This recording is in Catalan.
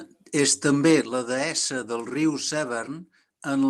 és també la deessa del riu Severn en